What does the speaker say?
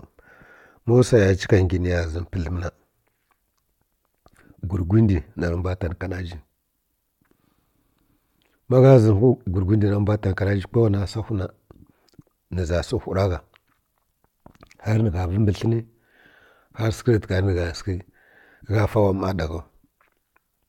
ma wsai ya chika ngi niya zǝm pǝdlǝm na gwurgwundi narǝ mbwa ta nǝ kanaji magha zǝmwhi gwurgwundi narǝ mbwa ta nǝ kanaji ko rǝgha sawhi na nǝza sǝ whura gha har nǝfha vǝ mbǝ tlǝni har sǝghǝ khǝ tǝgharǝ nigha sǝghi gha fa wa ˈma ɗa ghau